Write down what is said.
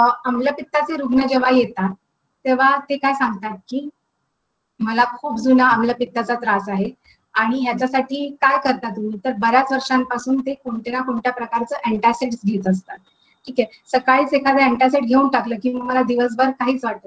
आम्लपित्ताचे रुग्ण जेव्हा येतात तेव्हा ते काय सांगतात की मला खूप जुना आम्लपित्ताचा त्रास आहे आणि ह्याच्यासाठी काय करता तुम्ही तर बऱ्याच वर्षांपासून ते कोणत्या ना कोणत्या प्रकारचं अँटासिड्स घेत असतात ठीक आहे सकाळीच एखादा अँटासिड घेऊन टाकलं की मला दिवसभर काहीच वाटत